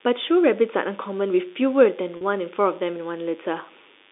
but show rabbits are uncommon with fewer than one in four of them in one litter